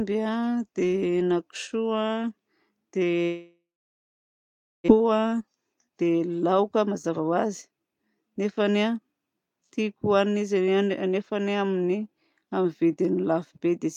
dia henakisoa, dia akoho, dia laoka mazava ho azy nefany a tiako ohanina izy nefany a amin'ny vidiny lafobe dia